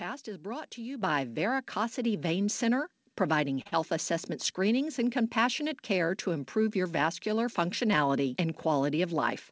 is brought to you by Varicosity Vein Center, providing health assessment screenings and compassionate care to improve your vascular functionality and quality of life.